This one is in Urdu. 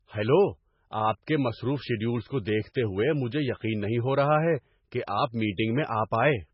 ہیلو! آپ کے مصروف شیڈولز کو دیکھتے ہوئے مجھے یقین نہیں ہو رہا ہے کہ آپ میٹنگ میں آ پائے!